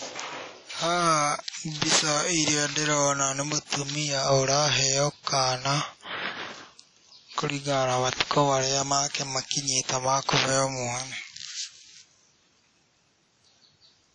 Haha mbica ĩrĩa ndĩrona nĩ mũtumia ũraheyo kana kũringana na matukũ marĩa make makinyĩte makũheyo mwana.